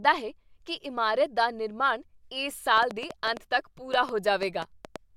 ਹੈ ਕੀ ਇਮਾਰਤ ਦਾ ਨਿਰਮਾਣ ਇਸ ਸਾਲ ਦੇ ਅੰਤ ਤੱਕ ਪੂਰਾ ਹੋ ਜਾਵੇਗਾ।